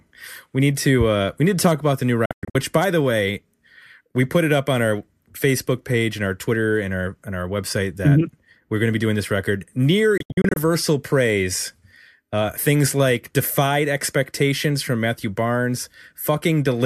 We need to uh, we need to talk about the new record, which by the way we put it up on our Facebook page and our Twitter and our and our website that mm-hmm. we're going to be doing this record near universal praise. Uh, things like defied expectations from Matthew Barnes, fucking